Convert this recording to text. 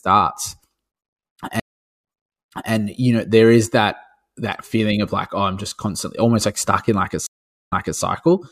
starts. And you know, there is that that feeling of like, oh, I'm just constantly almost like stuck in like a cycle.